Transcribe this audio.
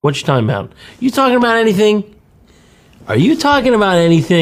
What you talking about? You talking about anything? Are you talking about anything?